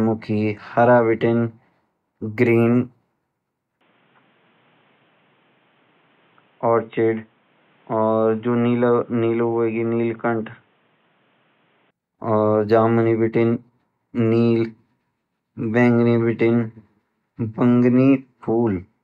सूरजमुखी हरा बीतीं ग्रीन आर्किड और जू नीला से हुएगी नीलकंठ जामुनी बीतीं जामुन बैंगनी बीतीं बैंगनी फूल